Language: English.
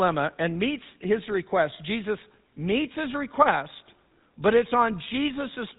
dilemma and meets his request. Jesus meets his request, but it's on Jesus'